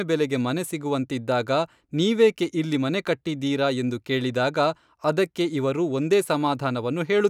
ಬೆಲೆಗೆ ಮನೆ ಸಿಗುವಂತಿದ್ದಾಗ ನೀವೇಕೆ ಇಲ್ಲಿ ಮನೆ ಕಟ್ಟಿದ್ದೀರಾ ಎಂದು ಕೇಳಿದಾಗ ಅದಕ್ಕೆ ಇವರು ಒಂದೇ ಸಮಾಧಾನವನ್ನು